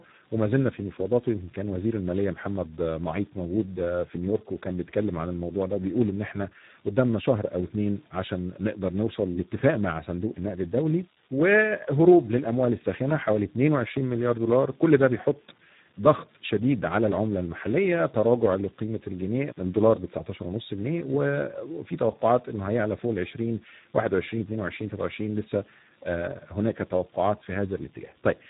وما زلنا في مفاوضات ويمكن كان وزير المالية محمد معيط موجود آه، في نيويورك وكان بيتكلم عن الموضوع ده وبيقول إن إحنا قدامنا شهر أو اتنين عشان نقدر نوصل لاتفاق مع صندوق النقد الدولي وهروب للأموال الساخنة حوالي 22 مليار دولار كل ده بيحط ضغط شديد على العملة المحلية تراجع لقيمة الجنيه الدولار ب 19.5 جنيه وفي توقعات انه هيعلى فوق ال 20 21 22 23 لسه آه، هناك توقعات في هذا الاتجاه طيب